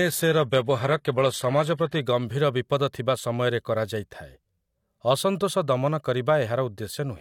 ଏନ୍‌.ଏସ୍‌.ଏ.ର ବ୍ୟବହାର କେବଳ ସମାଜ ପ୍ରତି ଗମ୍ଭୀର ବିପଦ ଥିବା ସମୟରେ କରାଯାଇଥାଏ, ଅସନ୍ତୋଷ ଦମନ କରିବା ଏହାର ଉଦ୍ଦେଶ୍ୟ ନୁହେଁ